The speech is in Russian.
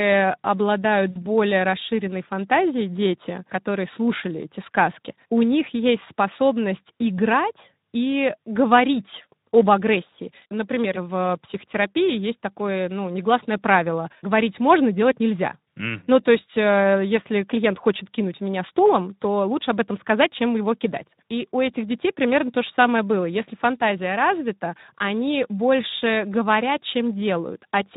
обладают более расширенной фантазией, дети, которые слушали эти сказки, у них есть способность играть и говорить об агрессии. Например, в психотерапии есть такое ну, негласное правило. Говорить можно, делать нельзя. Ну, то есть, э, если клиент хочет кинуть в меня стулом, то лучше об этом сказать, чем его кидать. И у этих детей примерно то же самое было. Если фантазия развита, они больше говорят, чем делают. А те,